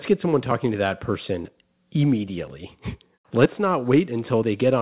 get someone talking to that person immediately. Let's not wait until they get